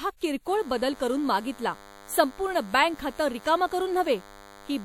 किरकोळ बदल करून मागितला, संपूर्ण बँक खातं रिकामं करून नव्हे! ही